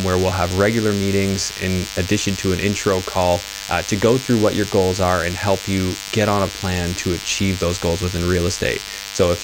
where we'll have regular meetings in addition to an intro call uh, to go through what your goals are and help you get on a plan to achieve those goals within real estate. So, if